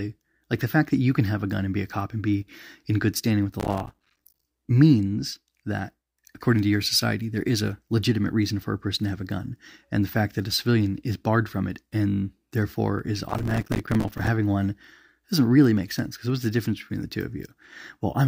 like the fact that you can have a gun and be a cop and be in good standing with the law means that according to your society, there is a legitimate reason for a person to have a gun. And the fact that a civilian is barred from it and therefore is automatically a criminal for having one doesn't really make sense because what's the difference between the two of you? Well, I'm